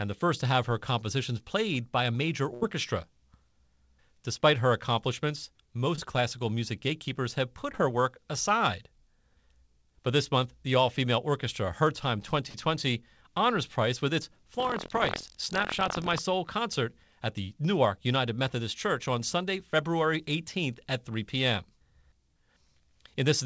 and the first to have her compositions played by a major orchestra. Despite her accomplishments, most classical music gatekeepers have put her work aside. But this month, the all female orchestra, Her Time 2020, honors Price with its Florence Price Snapshots of My Soul concert at the Newark United Methodist Church on Sunday, February 18th at 3 p.m. In this